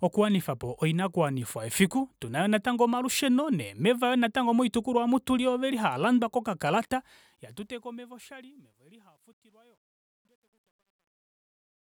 okuwanifapo oinakuwanifwa yefiku otuna yoo natango omalusheno neemeva moitukulwa omu tuli oveli haalandwa kokakalata ihatuteke omeva oshali omeva okuli haafutilwa yoo ondiwete kutya pamukalo watya ngaha